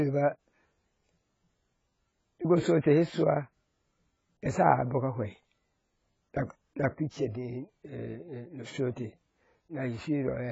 shoyeba duk oshu ete she shua ye sha ai abɔka fwei na nakpi cer ɛɛe no shu. etc na yishi oɛɛ